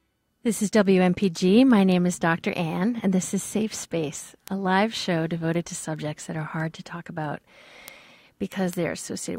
This is WMPG. My name is Dr. Ann, and this is Safe Space, a live show devoted to subjects that are hard to talk about because they're associated